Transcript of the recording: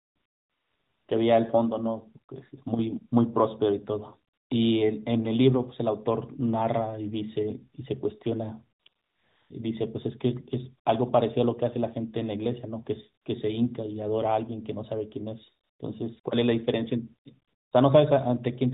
que había al fondo, ¿no? Que es muy, muy próspero y todo. Y el- en el libro, pues el autor narra y dice, y se cuestiona, y dice, pues es que es, es algo parecido a lo que hace la gente en la iglesia, ¿no? Que, es- que se hinca y adora a alguien que no sabe quién es. Entonces, ¿cuál es la diferencia? en- O sea, no sabes a- ante quién te